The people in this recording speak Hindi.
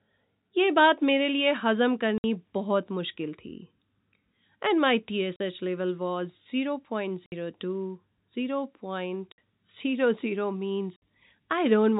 ये बात मेरे लिए हज़म करनी बहुत मुश्किल थी and my T S H level was zero point zero two zero point zero zero means I don't